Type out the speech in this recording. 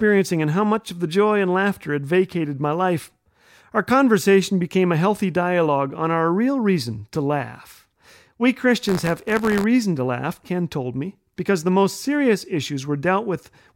experiencing and how much of the joy and laughter had vacated my life. Our conversation became a healthy dialogue on our real reason to laugh. We Christians have every reason to laugh, Ken told me, because the most serious issues were dealt with